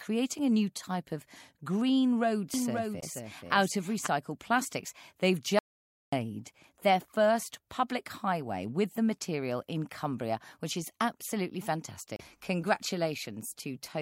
creating a new type of green road surface out of recycled plastics. They've just laid their first public highway with the material in Cumbria, which is absolutely fantastic. congratulations to